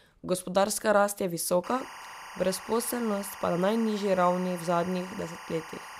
Gospodarska rast je visoka, brezposelnost pa na najnižji ravni v zadnjih desetletjih.